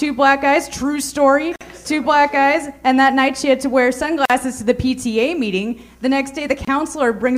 two black eyes. True story, two black eyes. And that night she had to wear sunglasses to the PTA meeting. The next day, the counselor brings